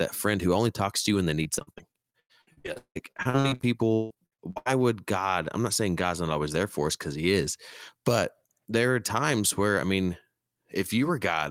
that friend who only talks to you when they need something. Yes. Like how many people why would God, I'm not saying God's not always there for us cuz he is, but there are times where I mean, if you were God,